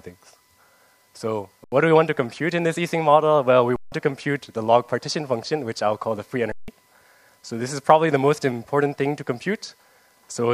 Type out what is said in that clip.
things. So what do we want to compute in this Ising model? Well, we want to compute the log partition function, which I'll call the free energy. So this is probably the most important thing to compute. So